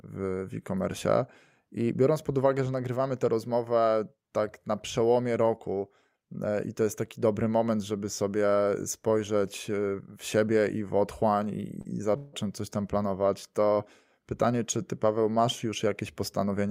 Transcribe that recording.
w, w e-commerce. I biorąc pod uwagę, że nagrywamy tę rozmowę tak na przełomie roku, e, i to jest taki dobry moment, żeby sobie spojrzeć e, w siebie i w otchłań i, i zacząć coś tam planować, to pytanie, czy ty, Paweł, masz już jakieś postanowienia